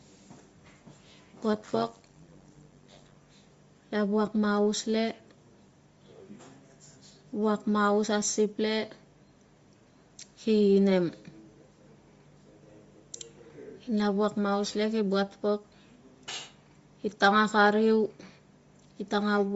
bot pok kila vuak maus le vuk maus asip le ki nem kinle vuak maus le ki buat pok kitang akariu ki tanga